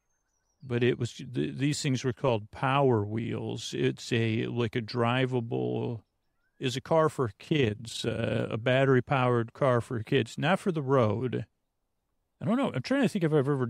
but it was th- these things were called power wheels. It's a like a drivable is a car for kids, uh, a battery powered car for kids, not for the road. I don't know. I'm trying to think if I've ever